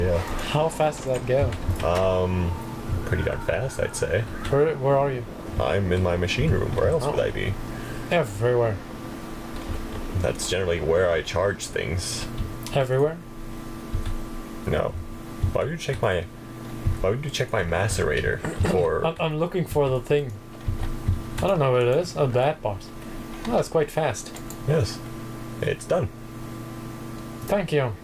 How fast does that go? Um, pretty darn fast, I'd say. Where, where are you? I'm in my machine room. Where else oh. would I be? Oh. Everywhere. That's generally where I charge things. Everywhere? No. Why would you check my... Why would you check my macerator for... I'm, I'm looking for the thing. I don't know what it is. Oh, that box. Oh, that's quite fast. Yes. It's done. Thank you.